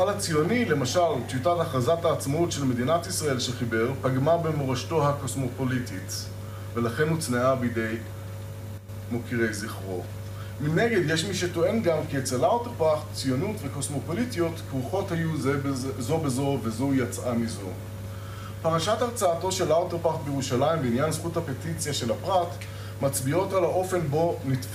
הציוני, למשל טיוטת הכרזת העצמאות של מדינת ישראל שחיבר, פגמה במורשתו הקוסמופוליטית, ולכן הוצנעה בידי מוקירי זכרו. מנגד, יש מי שטוען גם כי אצל לאוטרבך ציונות וקוסמופוליטיות כרוכות היו זה זו בזו וזו יצאה מזו. פרשת הרצאתו של לאוטרבך בירושלים בעניין זכות הפטיציה של הפרט מצביעות על האופן בו נתפסה